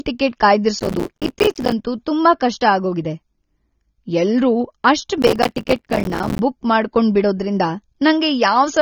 Ticket ಕಾಯ್ದಿರ್ಸೋದು ಇತ್ತೀಚ್ಗಂತೂ ತುಂಬಾ ಕಷ್ಟ ಆಗೋಗಿದೆ. ಎಲ್ರೂ ಅಷ್ಟ್‌ ಬೇಗ ಟಿಕೆಟ್ಗಳ್ನ ಬುಕ್ ಮಾಡ್ಕೊಂಡ್ಬಿಡೋದ್ರಿಂದ ನಂಗೆ ಯಾವ್‌